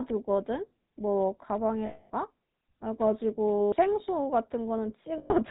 모아두거든? 뭐, 가방에다가? 그래가지고, 생수 같은 거는